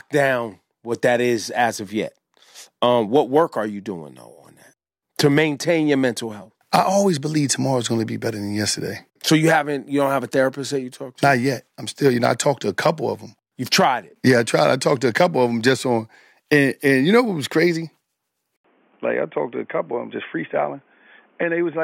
down what that is as of yet um, what work are you doing though on that to maintain your mental health i always believe tomorrow's going to be better than yesterday so you haven't you don't have a therapist that you talk to not yet i'm still you know i talked to a couple of them you've tried it yeah i tried i talked to a couple of them just on and and you know what was crazy? Like I talked to a couple of them just freestyling. And they was